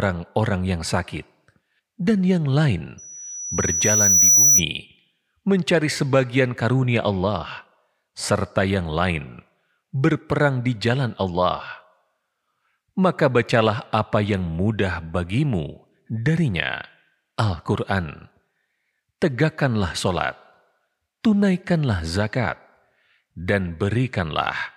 orang-orang yang sakit dan yang lain berjalan di bumi mencari sebagian karunia Allah serta yang lain berperang di jalan Allah, maka bacalah apa yang mudah bagimu darinya, Al-Quran. Tegakkanlah solat, tunaikanlah zakat, dan berikanlah